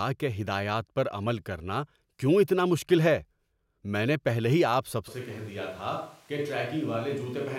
کہ ہدایات پر عمل کرنا کیوں اتنا مشکل ہے۔ میں نے پہلے ہی آپ سب سے کہہ دیا تھا کہ ٹریکنگ والے جوتے پہن